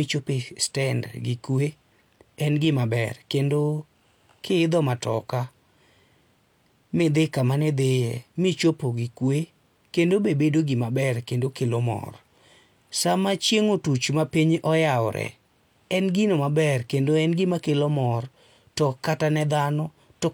michopo e stend gikwe, en gimaber kendo kiidho matoka midhi kama ne idhiye michopo gi kwe kendo be bedo gima ber kendo kelo mor. Sama chieng' otuch ma piny oyawore, en gino maber kendo en gino makelo mor to kata ne dhano to